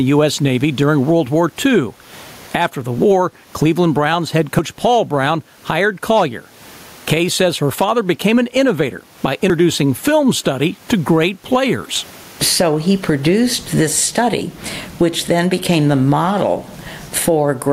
U.S. Navy during World War II. After the war, Cleveland Browns head coach Paul Brown hired Collier. Kay says her father became an innovator by introducing film study to grade players. So he produced this study, which then became the model for